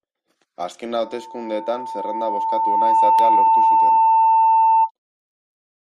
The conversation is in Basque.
Azken hauteskundeetan zerrenda bozkatuena izatea lortu zuten.